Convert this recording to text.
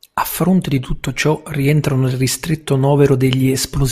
A fronte di tutto ciò rientrano nel ristretto novero degli "esplosivi